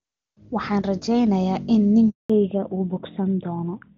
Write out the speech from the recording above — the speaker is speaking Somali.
Waxaan rajeynayaa in ninkeyga uu bogsan doono